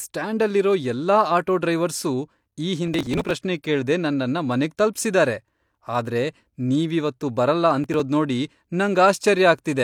ಸ್ಟ್ಯಾಂಡಲ್ಲಿರೋ ಎಲ್ಲಾ ಆಟೋ ಡ್ರೈವರ್ಸೂ ಈ ಹಿಂದೆ ಏನೂ ಪ್ರಶ್ನೆ ಕೇಳ್ದೆ ನನ್ನನ್ನ ಮನೆಗ್ ತಲ್ಪ್ಸಿದಾರೆ, ಆದ್ರೆ ನೀವಿವತ್ತು ಬರಲ್ಲ ಅಂತಿರೋದ್ನೋಡಿ ನಂಗ್ ಆಶ್ಚರ್ಯ ಆಗ್ತಿದೆ!